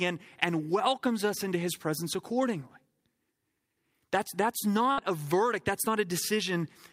and, and welcomes us into his presence accordingly. That's, that's not a verdict, that's not a decision